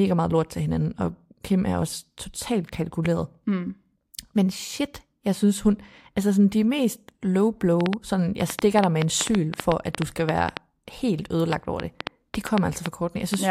mega meget lort til hinanden, og Kim er også totalt kalkuleret. Mm. Men shit, jeg synes hun, altså sådan de mest low blow, sådan jeg stikker dig med en syl for, at du skal være helt ødelagt over det, de kommer altså fra Courtney. Jeg synes ja.